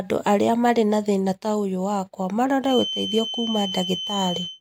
andũ arĩa marĩ na thĩĩna ta ũyũ wakwa marore ũteithio kuuma ndagĩtarĩ.